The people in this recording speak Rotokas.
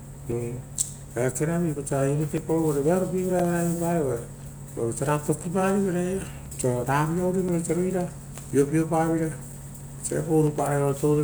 ekeravi vosa aio vatepauvere, vearopie vira eva aio parevere. Vosia ra tokiparivere aia vosia ravi ou rivere piopiopavi, vosia viapau oruparava vatoureve,